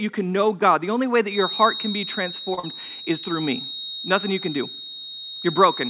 you can know God, the only way that your heart can be transformed is through me. Nothing you can do. You're broken.